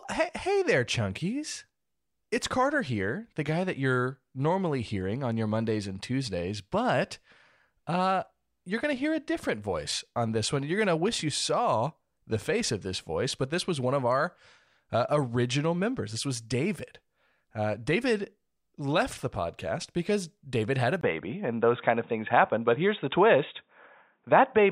hey, hey there, Chunkies. It's Carter here, the guy that you're normally hearing on your Mondays and Tuesdays, but uh, you're going to hear a different voice on this one. You're going to wish you saw the face of this voice, but this was one of our uh, original members. This was David. Uh, David left the podcast because David had a baby and those kind of things happen. But here's the twist that